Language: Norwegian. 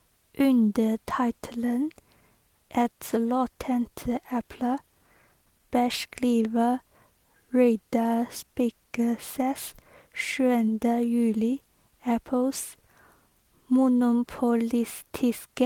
Under tittelen «Et råttent eple» beskriver Reidar Spigseth 7. juli Apples monopolistiske